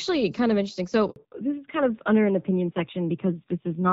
actually kind of interesting. So this is kind of under an opinion section because this is not,